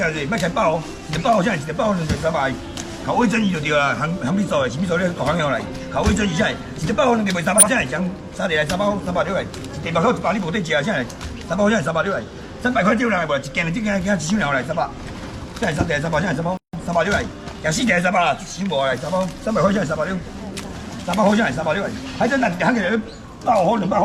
下咸咸咸咸咸咸咸咸咸咸咸咸咸咸咸咸考味争议就对啦，行很不错的，什么数咧？各行各业来，考位争议出来，一百块能就卖三百块，出来两，三地来三百块，三百六来，一百块一百你无得接啊，出来三百块，三百六来，三百块丢两下无，一件一件一件至三两块来，三百，再来三地三百块，三百六来，又四地三百啦，全部来三百，三百块出来三百六，三百块出来三百六来，还剩两两块，百块两百